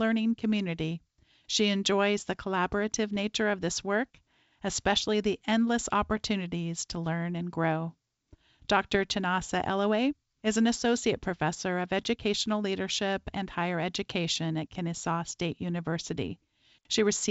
learning community she enjoys the collaborative nature of this work, especially the endless opportunities to learn and grow. Dr. Chinasa Elue is an associate professor of educational leadership and higher education at Kennesaw State University. She received